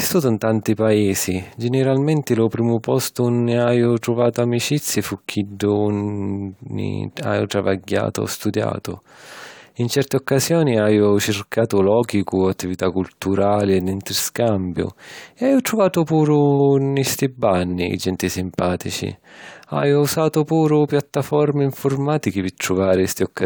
vissutu ‘n tanti paisi. Giniralmenti, lu primu postu unni haju truvatu amicizi fu chiddu unni haju travagghiatu o studiatu. ‘N certi occasioni haju circatu lochi cu attività culturali e d’interscambiu, e haju truvatu puru nni sti banni genti simpàtici. Haju usatu puru piattaformi ‘nfurmàtichi pi truvari sti